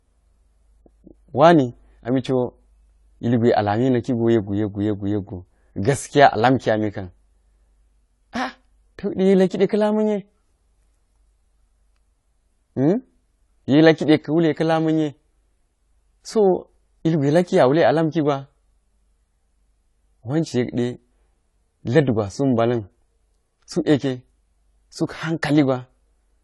wa̱ni amicho ilgwe a lami na kigo yekgu yekgu yelegu gaskiya a la̱mki amika̱n, a'a ka yekla kide ka̱ la̱ma̱nye yek la̱kiɗe yek ka̱ wule ka̱ la̱ma̱nye so ilgwai laki yek a wule ala̱mkigwa wance yekɗe, latgwa suk ba̱la̱n suk yekka suk hanka ligw